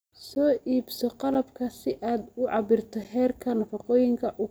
Soo iibso qalabka si aad u cabbirto heerka nafaqooyinka